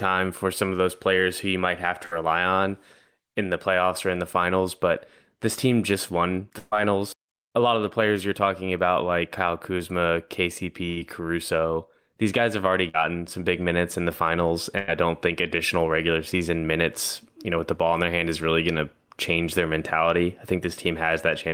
time for some of those players who you might have to rely on in the playoffs or in the finals. But this team just won the finals. A lot of the players you're talking about, like Kyle Kuzma, KCP, Caruso, these guys have already gotten some big minutes in the finals. And I don't think additional regular season minutes, you know, with the ball in their hand is really going to change their mentality. I think this team has that